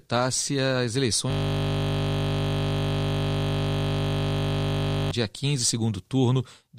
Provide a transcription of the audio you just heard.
afetasse as eleições dia 15, segundo turno